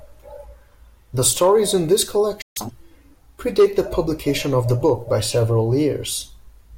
The stories in this collection predate the publication of the book by several years.